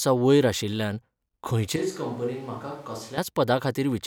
वयर आशिल्ल्यान खंयचेच कंपनीन म्हाका कसल्याच पदाखातीर